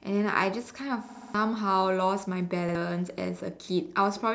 and then I just kind of somehow lost my balance as a kid I was